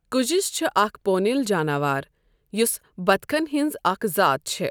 کجُس چھُ اَکھ پوٗنؠل جاناوار، یوٛس بَطخَن ہٕنٛز اکھ ذات چٕھ